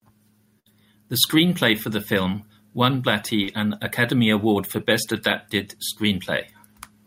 The screenplay for the film won Blatty an Academy Award for Best Adapted Screenplay.